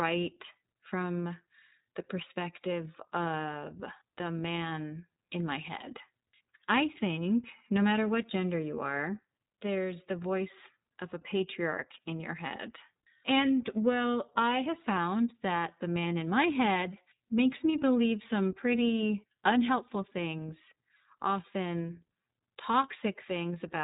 write from the perspective of the man in my head. I think no matter what gender you are, there's the voice of a patriarch in your head. And well, I have found that the man in my head makes me believe some pretty unhelpful things, often toxic things